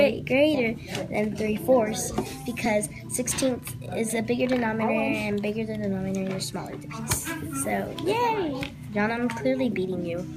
great greater than 3 fourths because sixteenth is a bigger denominator and bigger the denominator smaller the piece. So yay! John, I'm clearly beating you.